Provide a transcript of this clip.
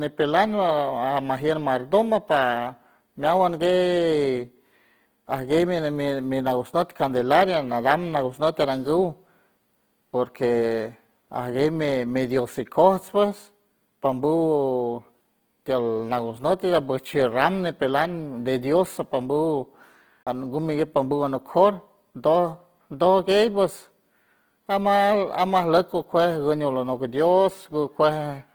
ñipelan ajmajier mardomo par meawan gue ajgue mi- mi nagusnot candelaria nadam nagusnot porque ajgue me- medio sikojts pues pambu tiel nagusnot nchiel ran ñipelan de dios sapambu algún mi gue pambu anojcor doj dojguey pues ama- amajleck ukuej nguen alonok gud dios ukuej.